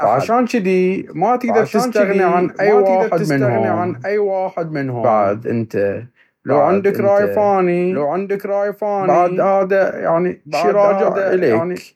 أي أحد، فعشان جدي ما تقدر تستغني عن أي واحد منهم، بعد انت لو عندك راي ثاني بعد هذا يعني